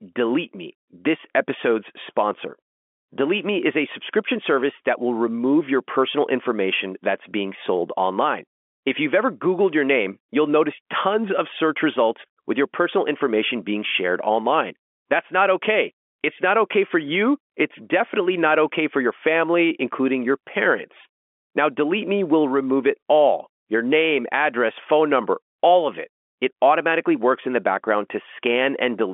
Delete Me, this episode's sponsor. Delete Me is a subscription service that will remove your personal information that's being sold online. If you've ever Googled your name, you'll notice tons of search results with your personal information being shared online. That's not okay. It's not okay for you. It's definitely not okay for your family, including your parents. Now, Delete Me will remove it all your name, address, phone number, all of it. It automatically works in the background to scan and